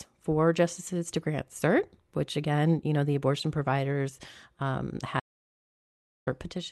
four justices to grant cert which again, you know, the abortion providers um, had cert petition,